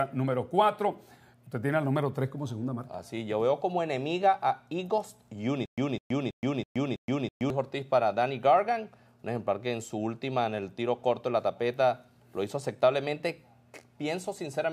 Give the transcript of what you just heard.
número 4. Usted tiene al número 3 como segunda marca. Así, yo veo como enemiga a Eagles Unit, Luis Ortiz para Danny Gargan. Un ejemplar que en su última, en el tiro corto en la tapeta, lo hizo aceptablemente. Pienso sinceramente